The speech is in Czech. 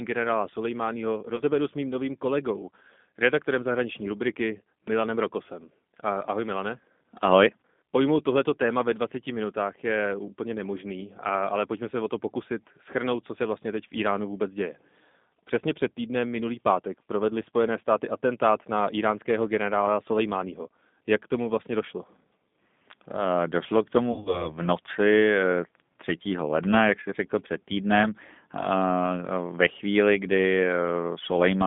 generála Soleimányho, rozeberu s mým novým kolegou, redaktorem zahraniční rubriky Milanem Rokosem. A, ahoj Milane. Ahoj. Pojmout tohleto téma ve 20 minutách je úplně nemožný, a, ale pojďme se o to pokusit schrnout, co se vlastně teď v Iránu vůbec děje. Přesně před týdnem minulý pátek provedly Spojené státy atentát na iránského generála Soleimányho. Jak k tomu vlastně došlo? Eh, došlo k tomu eh, v noci eh, 3. ledna, jak si řekl před týdnem, ve chvíli, kdy e, Soleimani